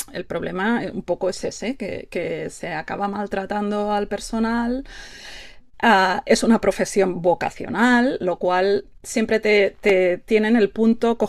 el problema eh, un poco es ese, que, que se acaba maltratando al personal Uh, es una profesión vocacional, lo cual siempre te, te, tienen el punto